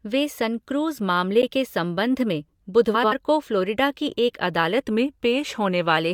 वे Suncruz मामले के संबंध में बुधवार को फ़्लोरिडा की एक अदालत में पेश होने वाले